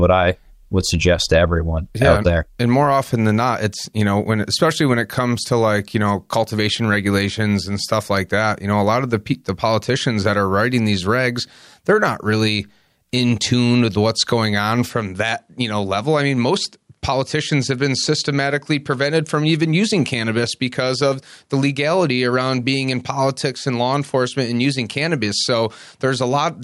what I would suggest to everyone yeah, out there. And more often than not, it's you know when especially when it comes to like you know cultivation regulations and stuff like that. You know, a lot of the pe- the politicians that are writing these regs, they're not really in tune with what's going on from that you know level. I mean, most politicians have been systematically prevented from even using cannabis because of the legality around being in politics and law enforcement and using cannabis. So there's a lot,